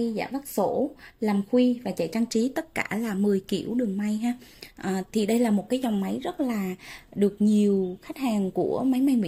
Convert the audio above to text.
giả vắt sổ, làm khuy và chạy trang trí tất cả là 10 kiểu đường may ha. À, thì đây là một cái dòng máy rất là được nhiều khách hàng của máy may Nguyễn